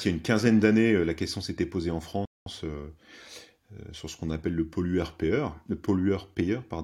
il y a une quinzaine d'années, euh, la question s'était posée en France euh, euh, sur ce qu'on appelle le pollueur-payeur, le pollueur-payeur, pardon.